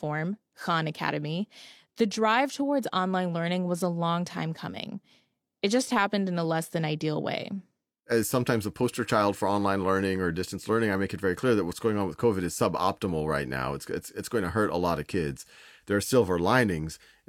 platform, Khan Academy, the drive towards online learning was a long time coming. It just happened in a less than ideal way. As sometimes a poster child for online learning or distance learning, I make it very clear that what's going on with COVID is suboptimal right now. It's, it's, it's going to hurt a lot of kids. There are silver linings